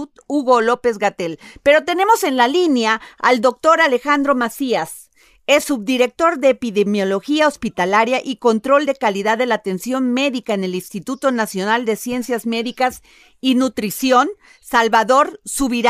Hugo López Gatel. Pero tenemos en la línea al doctor Alejandro Macías. Es subdirector de Epidemiología Hospitalaria y Control de Calidad de la Atención Médica en el Instituto Nacional de Ciencias Médicas y Nutrición, Salvador Subirán,